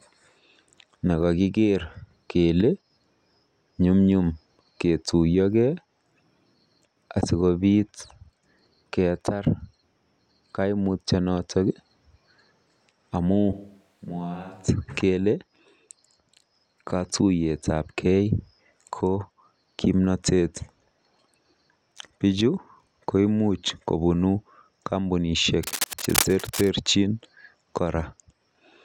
nekakikeer kele nyumnyum ketuiyokei asikobiit keetar kaimutyonoto amu mwaat kele katuiyetabkei ko kimnatet. Bichu koimuch kobunu kampunishek cheterterchin kora.